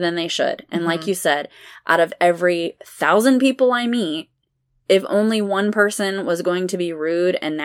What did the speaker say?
than they should. And mm-hmm. like you said, out of every thousand people I meet, if only one person was going to be rude and